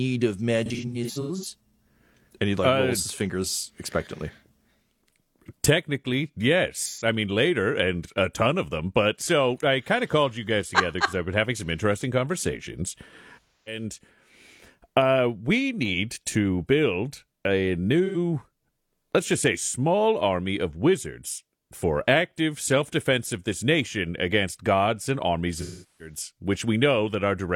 need of magic missiles? And he like uh, rolls his fingers expectantly. Technically, yes. I mean, later and a ton of them. But so I kind of called you guys together because I've been having some interesting conversations. And uh, we need to build a new, let's just say, small army of wizards for active self defense of this nation against gods and armies wizards, which we know that our direct